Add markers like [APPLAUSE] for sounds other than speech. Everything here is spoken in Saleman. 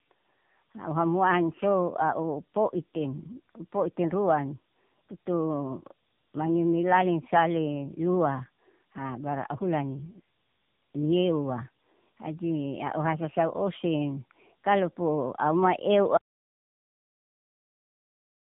Auhamuan sou aupoitin aupoitin ruan tutu manimi lalin sale lua [HESITATION] baru ahulani niewa haji auhasasau osin. Kalopo auma eu'a